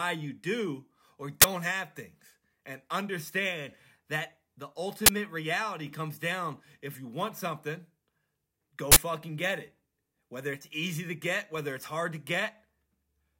you do or don't have things and understand that the ultimate reality comes down if you want something, go fucking get it. Whether it's easy to get, whether it's hard to get,